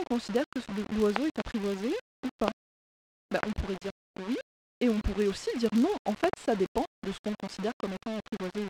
on considère que l'oiseau est apprivoisé ou pas ben, On pourrait dire oui, et on pourrait aussi dire non, en fait, ça dépend de ce qu'on considère comme étant apprivoisé ou